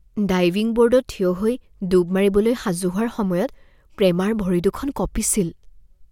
diving ব'ৰ্ডত থিয় হৈ ডুব মাৰিবলৈ সাজু হোৱাৰ সময়ত প্ৰেমাৰ ভৰি দুখন কঁপিছিল